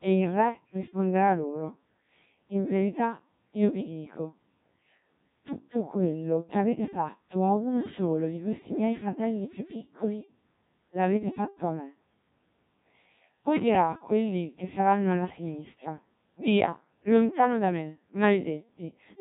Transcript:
E il re risponderà loro, In verità io vi dico, tutto quello che avete fatto a uno solo di questi miei fratelli più piccoli, l'avete fatto a me. Poi dirà a quelli che saranno alla sinistra, via, lontano da me, maledetti,